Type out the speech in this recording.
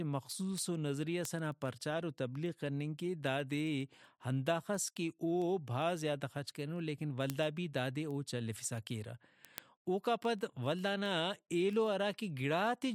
مخصوصو نظریہ سے نا پرچار ؤ تبلیغ کننگ کہ دادے ہنداخس کہ او بھاز زیادہ خرچ کرینو لیکن ولدا بھی دادے او چلیفسا کیرہ۔ اوکا پد ولدا نا ایلو ہراکہ گڑا تے